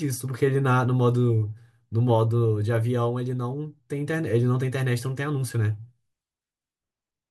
disso, porque ele na, no modo, no modo de avião ele não tem internet, ele não tem internet, então não tem anúncio, né?